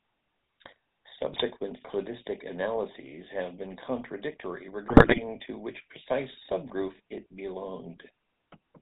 Subsequent cladistic analyses have been contradictory regarding to which precise subgroup it belonged.